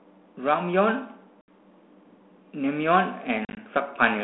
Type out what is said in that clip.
Ramyeon Naengmyeon and Saag Paneer